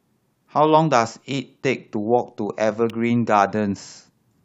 how long dose it take to walk to Evergreen Gardens